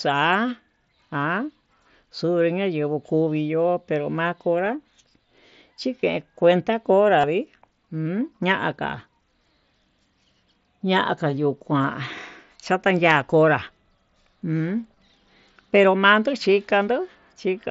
xa'a, ha xovii ña'a yenguó kovii yo'ó pero ma'a njonrá chiken kuenta konra vii uun ña'a ka'a, ñaka yuu kuán chata ya'a konrá umm pero mando chikanró chikando